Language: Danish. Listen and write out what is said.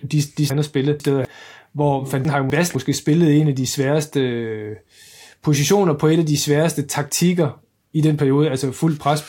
de, de steder, han har spillet, hvor Van Basten har måske spillet en af de sværeste øh, positioner på et af de sværeste taktikker i den periode, altså fuld pres